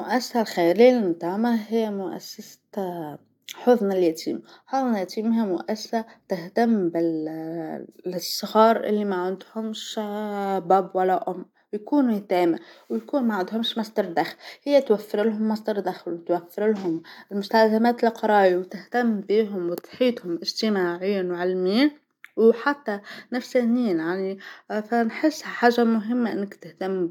المؤسسة الخيرية اللي ندعمها هي مؤسسة حزم اليتيم، حزن اليتيم هي مؤسسة تهتم بالصغار اللي ما عندهمش آآ بأب ولا أم يكونوا يتامى ويكون ما عندهمش مصدر دخل هي توفر لهم مصدر دخل وتوفر لهم المستلزمات القرايو وتهتم بيهم وتحيطهم إجتماعياً وعلميا وحتى نفسانيا نحسها حاجة مهمة أنك تهتم